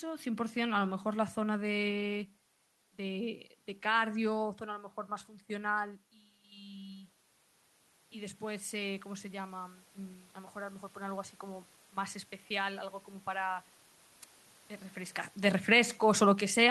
100%, a lo mejor la zona de, de, de cardio, zona a lo mejor más funcional y, y después, eh, ¿cómo se llama? Mm, a lo mejor, a lo mejor poner algo así como más especial, algo como para de, refresca- de refrescos o lo que sea,